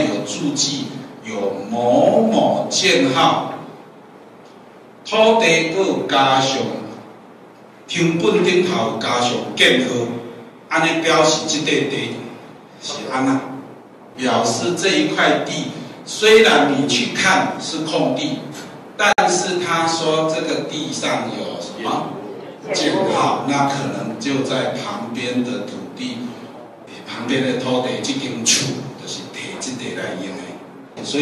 有注记，有某某建号，土地号加上田本顶头加上建号，安尼表示这块地是安怎？表示这一块地虽然你去看是空地，但是他说这个地上有什么建号，那可能就在旁边的土地旁边的土地这边处，就是填这地来用的。所